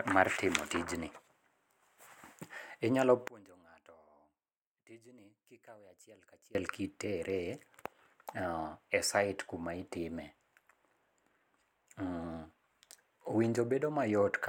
mar timo tijni, inyalo puonjo ng'ato tijni kikawe achiel kachiel kitere e site kuma itime. Winjo bedo mayot ka